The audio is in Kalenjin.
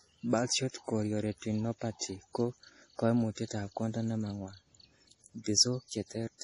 Birdshot chorioretinopathy ko koimutietab konda nemang'wan, tisok cheterter